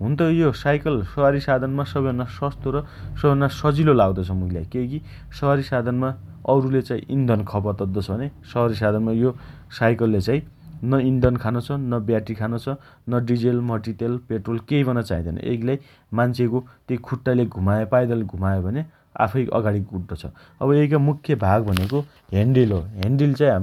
हुन त यो साइकल सवारी साधनमा सबैभन्दा सस्तो र सबैभन्दा सजिलो लाग्दो छ मुखीलाई । केइकी सवारी साधनमा औरुले इन्धन खपत अद्दो छ भने सवारी साधनमा यो साइकलले चाइ न इन्धन खानो छ न ब्याट्री खानो छ । न डिजेल मट्टितेल, पेट्रोल केइपन चाइदैन । एइगीलाई मान्छेको तेइ खुट्टाले घुमाए पाइदल घुमायो भने आफै अगाडि बड्डो छ । अब एइका मुख्य भाग भनेको हेण्डिल हो । हेण्डिल चाइ